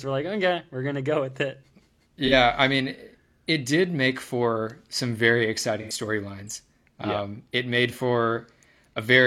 were like okay we're gonna go with it yeah i mean it did make for some very exciting storylines yeah. um, it made for a very